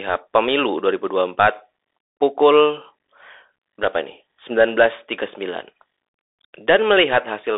H pemilu 2024 pukul berapa ini? 19.39. Dan melihat hasil